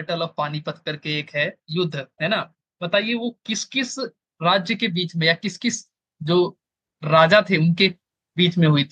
battle of Panipat करके एक है युद्ध है ना बताइए वो किस किस राज्य के बीच में या किस किस जो राजा थे उनके बीच में हुई